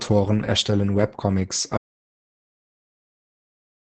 Autoren erstellen Webcomics als